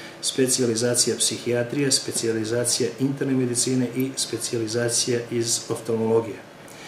specializacija psihijatrije, specializacija interne medicine i specializacija iz oftalmologije